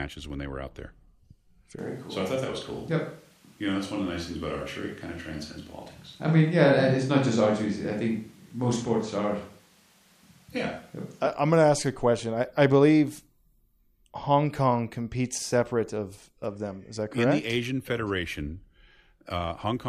matches when they were out there. Very cool. So I thought that was cool. Yep. You know that's one of the nice things about archery. It kind of transcends politics. I mean, yeah, it's not just archery. I think most sports are. Yeah. Yep. I, am going to ask a question. I, I believe Hong Kong competes separate of, of them. Is that correct? In the Asian Federation, uh, Hong